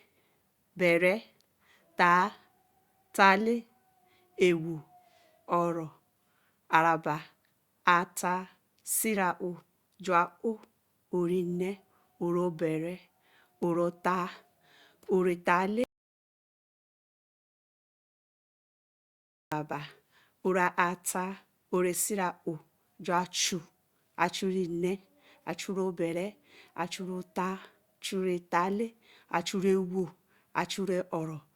bere táá La awóó ō roō arábá á táá sira oó du oō oo re ne óó re bere oo taá ōō ōōne araba ōō á táá ōōresira ōō ju a chu chure nne chure bere chur re taa chur re táá là achu re awóó achu re ó roó